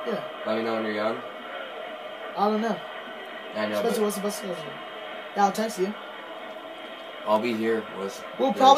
Yeah. Let me know when you're going. I don't know. I know. Especially what's the bus schedule? Yeah, I'll text you. I'll be here with. We'll probably.